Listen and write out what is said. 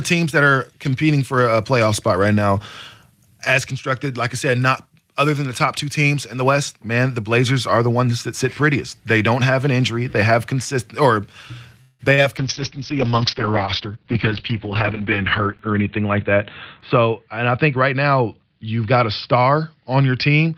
teams that are competing for a playoff spot right now, as constructed, like I said, not other than the top two teams in the West, man, the Blazers are the ones that sit prettiest. They don't have an injury. They have consistent or they have consistency amongst their roster because people haven't been hurt or anything like that. So, and I think right now you've got a star on your team